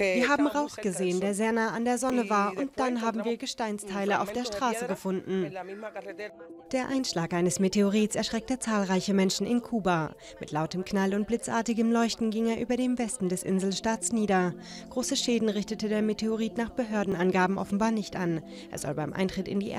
haben Rauch gesehen, der sehr nah an der Sonne war, und dann haben wir Gesteinsteile auf der Straße gefunden. Der Einschlag eines Meteorits erschreckte zahlreiche Menschen in Kuba. Mit lautem Knall und blitzartigem Leuchten ging er über dem Westen des Inselstaats nieder. Große Schäden richtete der Meteorit nach Behördenangaben offenbar nicht an. Er soll beim Eintritt in die